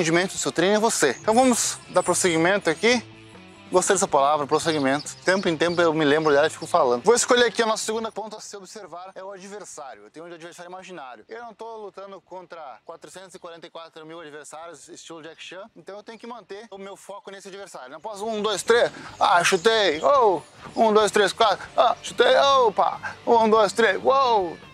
rendimento do seu treino é você. Então, vamos dar prosseguimento aqui. Gostei dessa palavra, prosseguimento. Tempo em tempo eu me lembro dela e fico falando. Vou escolher aqui a nossa segunda ponta a se observar, é o adversário. Eu tenho um adversário imaginário. Eu não estou lutando contra 444 mil adversários, estilo Jack Chan, então eu tenho que manter o meu foco nesse adversário. Não posso um, dois, três, ah, chutei, oh, um, dois, três, quatro. Ah, chutei, opa! Um, dois, três, uou!